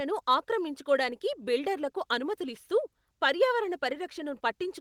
ఆక్రమించుకోడానికి బిల్డర్లకు అనుమతులు ఇస్తూ, పర్యావరణ పరిరక్షణను పట్టించుకోని